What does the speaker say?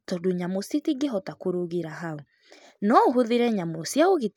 tondũ nyamũ citingĩhota kũrũgĩra hau. No ũhũthĩre nyamũ cia ũgitĩri